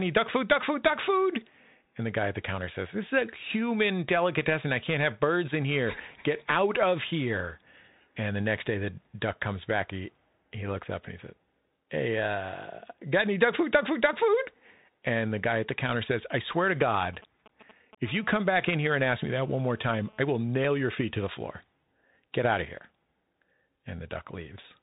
any duck food, duck food, duck food? And the guy at the counter says, This is a human delicatessen. I can't have birds in here. Get out of here. And the next day, the duck comes back. He he looks up and he says, "Hey, uh, got any duck food? Duck food? Duck food?" And the guy at the counter says, "I swear to God, if you come back in here and ask me that one more time, I will nail your feet to the floor. Get out of here." And the duck leaves.